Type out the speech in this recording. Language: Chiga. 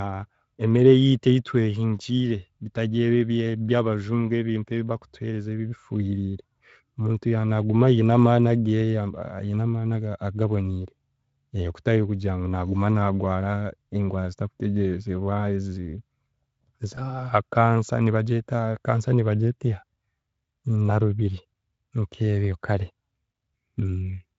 emere eyiitu ei twehingiire bitaryebi ebebi ebya abajungu ebimpaha ebibakutuheereza ebi ebifuuhiriire, omuntu yaanaguma aine amaani ageeye aine amaani aga- agaboniire kutari kugira ngu naaguma naagwara engwara zitakutegyerezibwa ezi za cancer, nibagyeta cancer nibagyeta eha? Narubiri nk'ebyo kare.